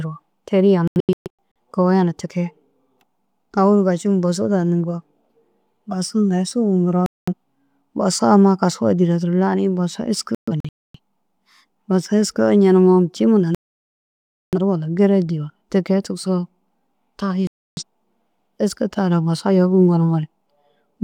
ru teru jaŋim soyi kogoya na ti kee. Awu ini daha gacima bosu daha nûŋgaa bosu mire sûgu ŋgiroo bosa amma kasuga dîra duro lanii bosa êska gonii iña nimoo cîma lanum maru walla gire dî walla ti kee tigisoo ta êska tara bosa yobum gonumoore